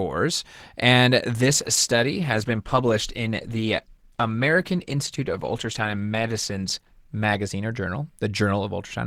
Scores. And this study has been published in the American Institute of Ultrasound and Medicine's magazine or journal, the Journal of Ultrasound and